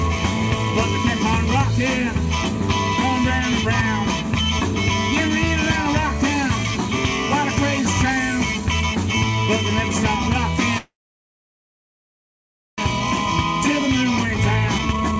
But I kept on rocking. but they never stop to